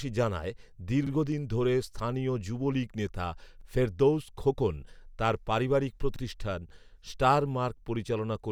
জানায়, দীর্ঘদিন ধরে স্থানীয় যুবলীগ নেতা ফেরদৌস খোকন তার পারিবারিক প্রতিষ্ঠান স্টার মার্ক পরিচালনা